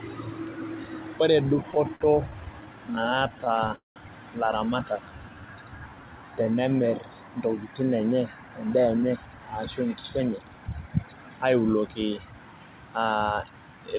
Ore dupoto naata ilaramatak tenemir intokitin enye, edaa enye ashu nkishu enye aiuloki